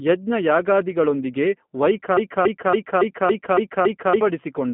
ಯಜ್ಞಯಾಗಾದಿಗಳೊಂದಿಗೆ ವೈಖಾನರರು ಅಳವಡಿಸಿಕೊಂಡರು.